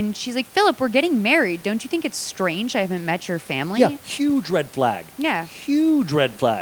and she's like, Philip, we're getting married. Don't you think it's strange I haven't met your family? Yeah, huge red flag. Yeah. Huge red flag.